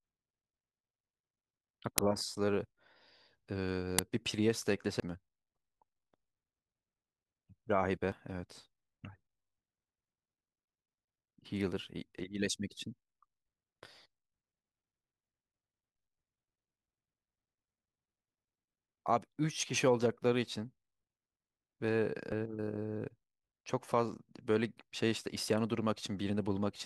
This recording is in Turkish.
Ha, Klasları e, bir Priest de eklesek mi? Rahibe, evet. Healer, i- e, iyileşmek için. Abi üç kişi olacakları için ve e, çok fazla böyle şey işte isyanı durmak için, birini bulmak için